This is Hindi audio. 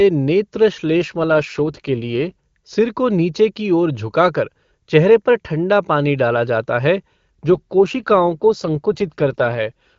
नेत्रश्लेष्मलाशोथ के लिए, सिर को नीचे की ओर झुकाकर चेहरे पर ठंडा पानी डाला जाता है, जो कोशिकाओं को संकुचित करता है,